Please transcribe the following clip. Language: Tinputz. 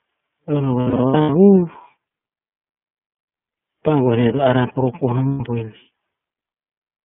eo e no ban a va vahur, eo pa angue ya to arah porokoh nom boen,